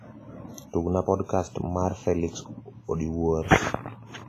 tugna podcast marfelix odiwuor